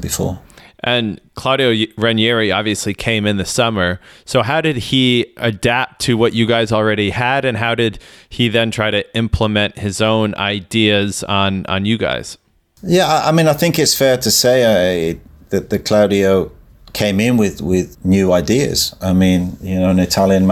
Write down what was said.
before. And Claudio Ranieri obviously came in the summer. So how did he adapt to what you guys already had, and how did he then try to implement his own ideas on on you guys? Yeah, I mean, I think it's fair to say uh, that the Claudio came in with, with new ideas. I mean, you know, an Italian